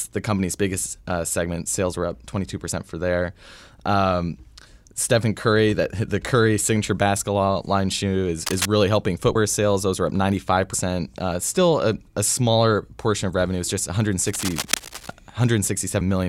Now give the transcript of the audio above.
the company's biggest uh, segment. Sales were up 22% for there. Um, Stephen Curry, that the Curry signature basketball line shoe is, is really helping footwear sales. Those are up 95%. Uh, still a, a, smaller portion of revenue. It's just 160, $167 million